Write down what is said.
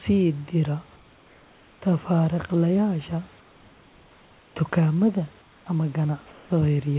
sii dira tafaariiqleyaasha, dukaamada, ama ganacsatada yar